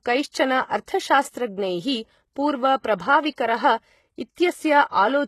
कैश्चन अर्थशास्त्रज्ञैः, पूर्व प्रभाविकरः इत्यस्य